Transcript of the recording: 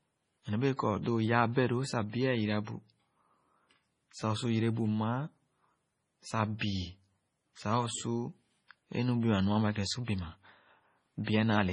nyorne bee kɔr loo yaa beh-loo sah bi-eh ẽ yirabu, sah ò-su yere. Bu mããn, sah bii sah o-su é nu biima nu sah é su biima, bieh naale